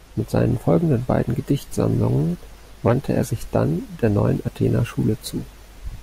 Mit seinen folgenden beiden Gedichtsammlungen wandte er sich dann der Neuen Athener Schule zu.